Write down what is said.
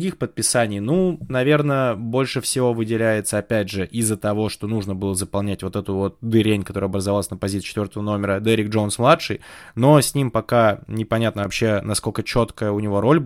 других подписаний, ну, наверное, больше всего выделяется, опять же, из-за того, что нужно было заполнять вот эту вот дырень, которая образовалась на позиции четвертого номера, Дерек Джонс-младший, но с ним пока непонятно вообще, насколько четкая у него роль